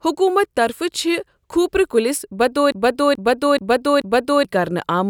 حکومتہٕ طرفہٕ چھ کھوٗپرٕ کُلِس بطور کرنہٕ